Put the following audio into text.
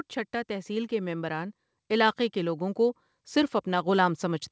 چهٹہ تحصیل کے ممبران علاقے کے لوگوں کو صرف اپنا غلام سمجھتے ہیں